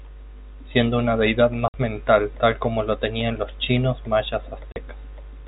Siendo una Deidad más mental tal como lo tenían los Chinos, Mayas-Aztecas.